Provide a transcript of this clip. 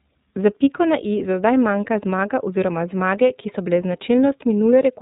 Za piko na i za zdaj manjka zmaga oziroma zmage, ki so bile značilnost minule